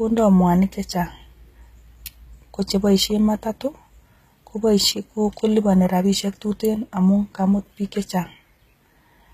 kondoo mwanik che chang, ko cheboishen matato koliboni rabishek tuten amun kaimut bik che chang.